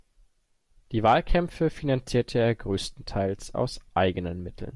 Die Wahlkämpfe finanzierte er größtenteils aus eigenen Mitteln.